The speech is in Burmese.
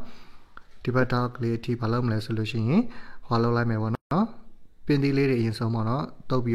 ဒီဘက်ဒေါက်ကလေးအထိဘာလုပ်မလဲဆိုလို့ရှိရင်ဟွာလုပ်လိုက်မယ်ပေါ့နော်ပင်သီးလေးတွေအရင်ဆုံးပေါ့နော်တုပ်ပြီး